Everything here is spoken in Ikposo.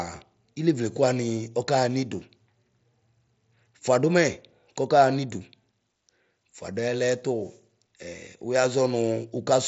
ilevlekuani ɔkaɣa niidu, fudumɛ kskaɣa niidu, fuaduɛlɛ tuu uyaʒɔnu